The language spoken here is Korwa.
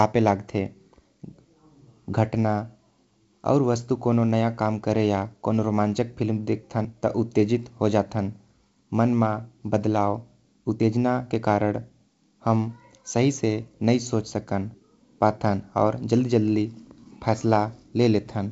मन म उत्तेजना के कारण बदलाव आथे। अउ हमन सही से नही सोच पाथी।